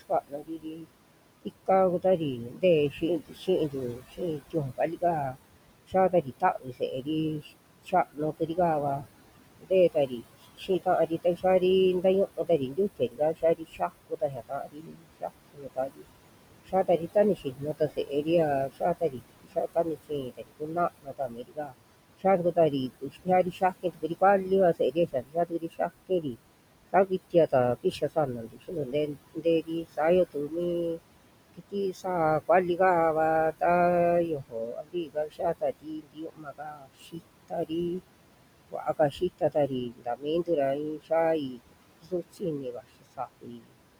sukuanuriri tika kuatari ntee xit- xiintu, xii tiuju valika xiatari tavi se'eri xianu turikava teetari xi- xitaari takixiari tañuutari ntiutiarika kixiari xiakuta xaa ta'ari, xiaku xiaa ta'ari xiaatari ta nixinu ta se'eri aa xiatari kixia kani chiitari kunanu ta mirika xitukutari, kixiari xiaki tukuri, kualiva se'eri a xaa kixa tukuri xiakiri, sa'a kuitiata kixa sanantu xiintu te- teeri sayo tuu mi kiti sa'a kauli kaava, taa yiojo abrika xiata tii tiñuma kaa xitari, uvaaka xita tari tamintu ra i'i xiai kusuchi ini vaxii safi